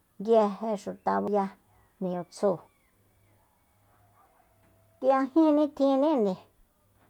nguije xuta bayá niñutsju kui nga jin nitjinnínde